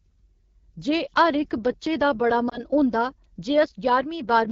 जे हर इक बच्चे दा बड़ा मन होंदा जे अस ञारमीं बाह्‌रमीं